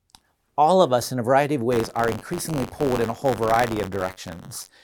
all of us in a variety of ways are increasingly pulled in a whole variety of directions.